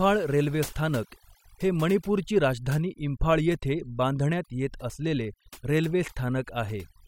Railway स्थानक हे मणिपूरची राजधानी इंफाळ येथे बांधण्यात येत असलेले रेल्वे स्थानक आहे.